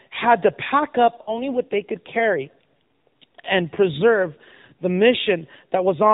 had to pack up what they could carry and preserve the mission that was